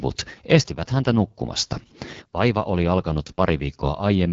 kivut estivät häntä nukkumasta. Vaiva oli alkanut pari viikkoa aiemmin